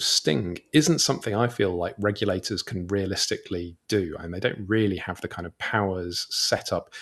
sting isn't something I feel like regulators can realistically do. And they don't really have the kind of powers set up.